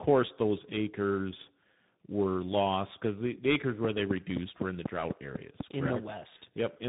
course those acres were lost because the, the acres where they reduced were in the drought areas correct? in the west yep in